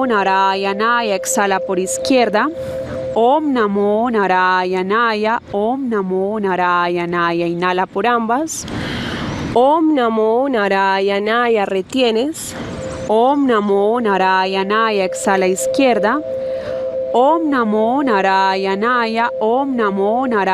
exhala por izquierda. Om Namo Narayanaya, Om Namo Narayanaya, inhala por ambas. Om Namo Narayanaya, retienes. Om Namo Narayanaya, exhala izquierda. Om Namo Narayanaya, Om Namo